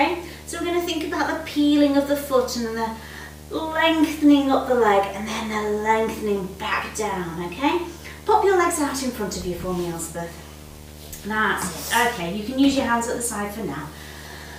So we're going to think about the peeling of the foot and the lengthening up the leg and then the lengthening back down, okay? Pop your legs out in front of you for me, Elspeth. That's it. Okay, you can use your hands at the side for now.